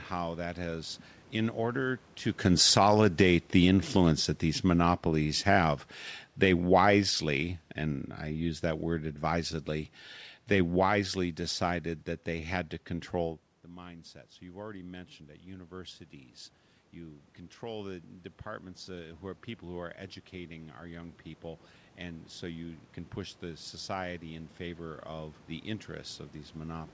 how that has, in order to consolidate the influence that these monopolies have, they wisely, and I use that word advisedly, they wisely decided that they had to control the mindset. So you've already mentioned at universities, you control the departments uh, who are people who are educating our young people. And so you can push the society in favor of the interests of these monopolies.